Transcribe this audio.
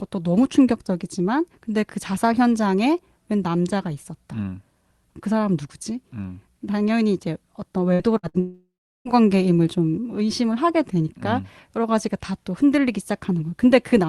것도 너무 충격적이지만 근데 그 자살 현장에 웬 남자가 있었다. 음. 그 사람 누구지? 음. 당연히 이제 어떤 외도라든지 관계임을 좀 의심을 하게 되니까 음. 여러 가지가 다 또 흔들리기 시작하는 거예요. 근데 그